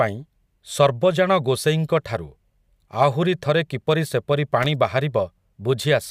ସର୍ବଜାଣ ଗୋସେଇଁଙ୍କଠାରୁ, ଆହୁରି ଥରେ କିପରି ସେପରି ପାଣି ବାହାରିବ, ବୁଝିଆସ